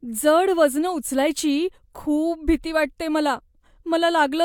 जड वजनं उचलायची खूप भीती वाटते मला. मला लागलं